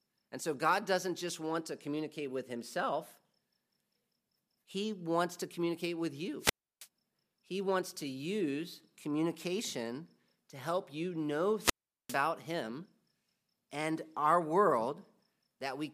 And so God doesn't just want to communicate with himself, he wants to communicate with you. He wants to use communication to help you know about him and our world that we